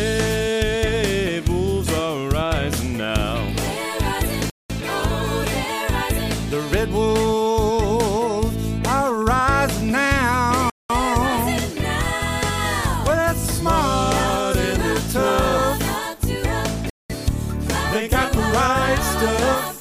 Red wolves are rising now. Rising, oh, rising. The red wolves.